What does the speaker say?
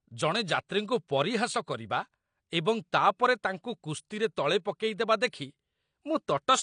ଜଣେ ଯାତ୍ରୀଙ୍କୁ ପରିହାସ କରିବା ଏବଂ ତା'ପରେ ତାଙ୍କୁ କୁସ୍ତିରେ ତଳେ ପକାଇଦେବା ଦେଖି ମୁଁ ତଟସ୍ଥ